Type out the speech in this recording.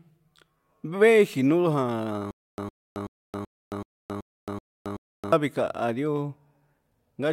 veti nujan tedavii ka ihó,